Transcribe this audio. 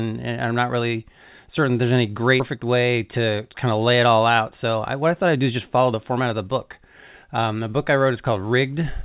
and, and I'm not really certain there's any great, way to kind of lay it all out. So, I, what I thought I'd do is just follow the format of the book. Um, the book I wrote is called Rigged